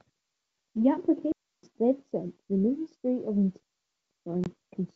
The application is then sent to the Ministry of Interior for